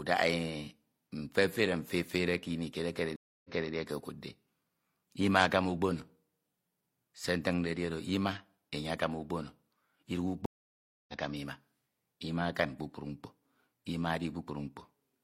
e mfefere mfefere kinj ekededi oknide ima akama ukpono se nfinete edi oro ima enye akama ukpono, idighe ukpono akama ima ima aka kpukpru mkpo ima edi kpukpru mkpo